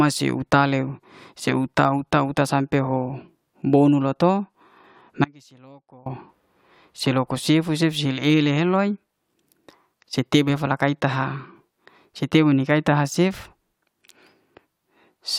mase uta'leu se uta, uta- uta sampe ho bonu'ra to nagi se'loko sifu cef sil'ely he heloy ce tebe falak kaita'ha, se tebu ni kay'ta na ha cef